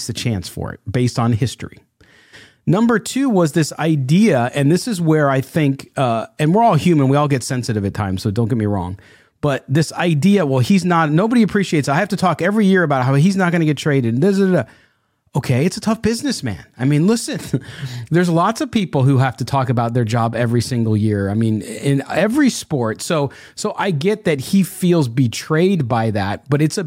the chance for it based on history. Number two was this idea, and this is where I think, uh, and we're all human, we all get sensitive at times, so don't get me wrong. But this idea, well, he's not, nobody appreciates. It. I have to talk every year about how he's not going to get traded. Da, da, da okay, it's a tough businessman. I mean, listen, there's lots of people who have to talk about their job every single year. I mean, in every sport. So, so I get that he feels betrayed by that, but it's a